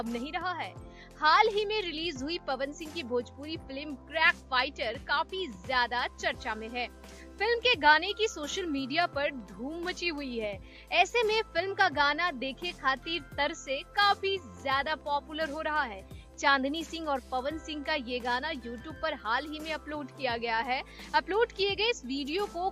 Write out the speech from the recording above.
कम नहीं रहा है हाल ही में रिलीज हुई पवन सिंह की भोजपुरी फिल्म क्रैक फाइटर काफी ज्यादा चर्चा में है फिल्म के गाने की सोशल मीडिया पर धूम मची हुई है ऐसे में फिल्म का गाना देखे खातिर तर से काफी ज्यादा पॉपुलर हो रहा है चांदनी सिंह और पवन सिंह का ये गाना यूट्यूब पर हाल ही में अपलोड किया गया है अपलोड किए गए इस वीडियो को